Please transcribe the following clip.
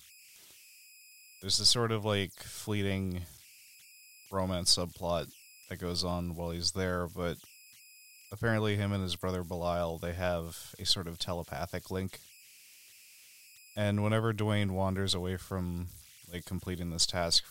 there's this sort of like fleeting romance subplot that goes on while he's there, but apparently him and his brother Belial they have a sort of telepathic link. And whenever Dwayne wanders away from like completing this task for